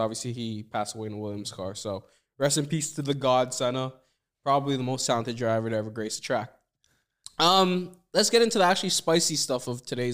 obviously he passed away in a Williams car. So rest in peace to the god Senna, probably the most talented driver to ever grace the track. Um, let's get into the actually spicy stuff of today's